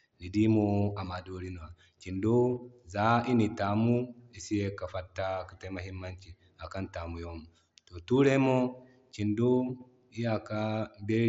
ni dii mo a maa doori nwa. Kindo za ini taamu isi yaki fatta kite muhimmanci akan taamu yano. To tuurey mo kindo iyaka